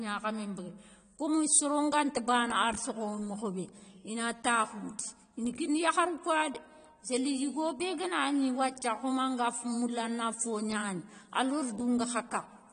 gnakahamé nbéguéyi, komi soro nganta bana arssokhou ŋa mokho bé. I na takhoundi i na kini yakharou kouwa dé, séli yougo bé ganagni wathia koma anga moula a na fo gnana ana lordou nga kha ka